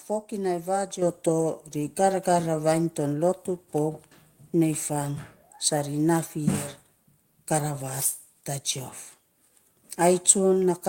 fokinai vagio to ri gargar ravainy tan lotu pop nei fan sa ri naa fier karavat tajiof, ai tsun a